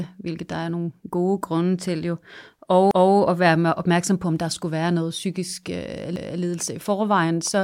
hvilket der er nogle gode grunde til jo, og at være opmærksom på, om der skulle være noget psykisk øh, lidelse i forvejen, så